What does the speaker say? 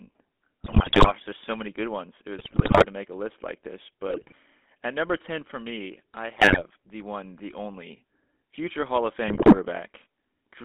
and oh my gosh, there's so many good ones. It was really hard to make a list like this, but at number 10 for me, I have the one, the only future Hall of Fame quarterback,